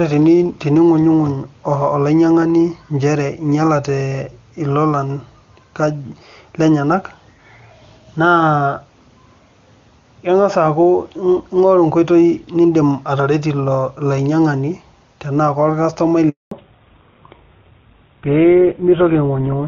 that his or her luggage got damage then you can get ways to help that person if he or she is your customer so as to stop complaining that